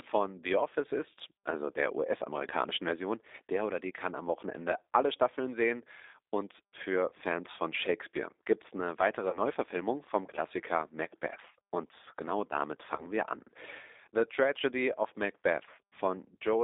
von The Office ist, also der US-amerikanischen Version, der oder die kann am Wochenende alle Staffeln sehen. Und für Fans von Shakespeare gibt es eine weitere Neuverfilmung vom Klassiker Macbeth. Und genau damit fangen wir an. The Tragedy of Macbeth von Joel